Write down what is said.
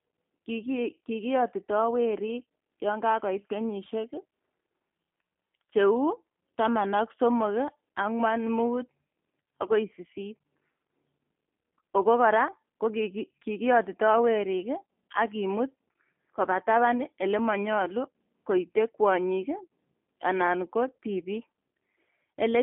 kikiyotitoi werik yon kakoit kenyishek cheu taman ak somok angwan muut akoi sisit ako kora ko kikiyotitoi werik akimut koba taban ole manyolu koite kwonyik anan ko tibik